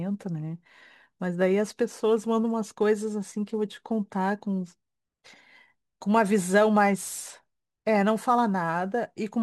né? Mas daí as pessoas mandam umas coisas assim que eu vou te contar com, com uma visão mais, é, não fala nada, e com